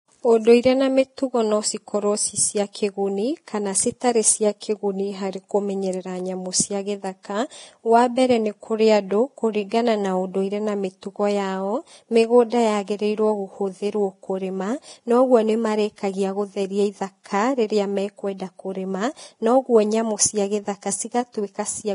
Ũndũire na mĩtugo no cikorwo ciĩ cia kĩgunĩ, kana citarĩ cia kĩguni harĩ kũmenyerera nyamũ cia gĩthaka, wambere nĩkũrĩ andũ kũringana na ũndũire na mĩtugo yao, mĩgũnda yagĩrĩirwo kũhũthĩrwo kũrĩma, noguo nĩmarĩkagia gũtheria ithaka, rĩrĩa mekwenda kũrĩma, noguo nyamũ cia gĩthaka cigatuĩka